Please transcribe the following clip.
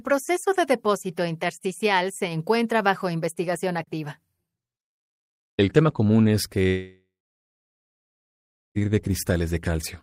proceso de depósito intersticial se encuentra bajo investigación activa. El tema común es que partir de cristales de calcio.